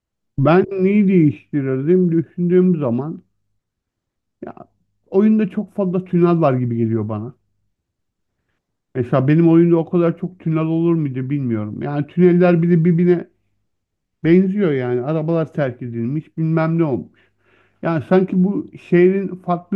Ben neyi değiştirirdim düşündüğüm zaman ya oyunda çok fazla tünel var gibi geliyor bana. Mesela benim oyunda o kadar çok tünel olur muydu bilmiyorum. Yani tüneller bir birbirine benziyor yani. Arabalar terk edilmiş, bilmem ne olmuş. Yani sanki bu şehrin farklı